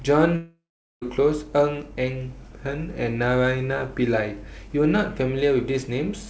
John Duclos Ng Eng Hen and Naraina Pillai YOU Are not familiar with These Names